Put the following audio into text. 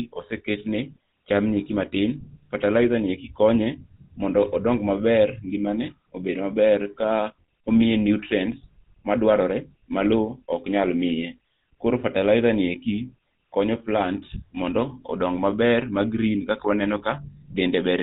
oseketne cham nieki matin. Fertilizer nieki konye mondo odong maber, ngima ne obed maber ka omiye nutrients ma dwarore ma loo oknyal mie. Koro fertilizer nieki konyo plants mondo odong maber ma green kaka waneno ka dende ber